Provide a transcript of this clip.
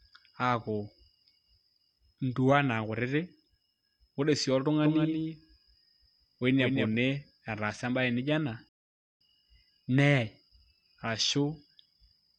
aaku ntuan aa kutitik, ore sii oltung'ani oinepuni etaasa embaye nijo ena neye arashu